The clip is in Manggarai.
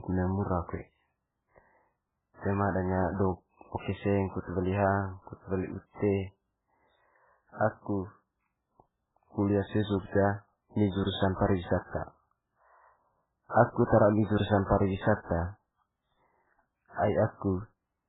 ne mura koe toe ma danga do oke seng kut weli hang kut weli ute, aku kulia ce jogja emi jurursan pariwisata. Aku tara emi jurusan pariwisata ai aku